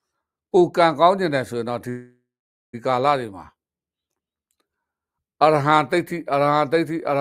ပူကံကောင်းကျင်တယ်ဆိုရင်တော့ဒီကာလတွေမှာအရဟံတိဋ္ဌိအရဟံတိဋ္ဌိအရ